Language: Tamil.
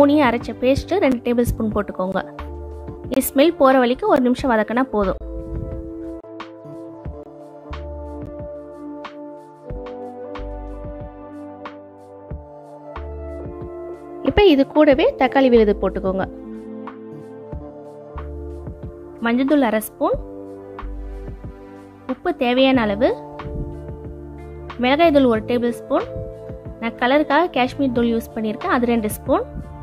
மூணையும் அரைச்ச பேஸ்ட்டு ரெண்டு டேபிள் ஸ்பூன் போட்டுக்கோங்க இஸ்மெல் போகிற வழிக்கு ஒரு நிமிஷம் வதக்கினா போதும் இப்போ இது கூடவே தக்காளி விழுது போட்டுக்கோங்க மஞ்சள் தூள் அரை ஸ்பூன் உப்பு தேவையான அளவு மிளகாய் தூள் ஒரு டேபிள் ஸ்பூன் நான் கலருக்காக காஷ்மீர் தூள் யூஸ் பண்ணியிருக்கேன் அது ரெண்டு ஸ்பூன்